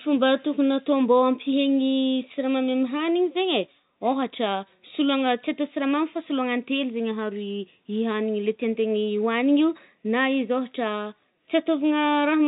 fômba tokony atô mbô ampihegny siramamy amin’ny hanigny zaigny e, ôhatra soloagna tsy atao siramamy fô soloagna antely zaigny aharo i-i hanigny i le tiàntegny ohanigny io, na izy ôhatra tsy atôvigna raha